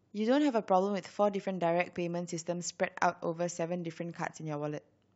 you don't have a problem with four different direct payment systems spread out over seven different cards in your wallet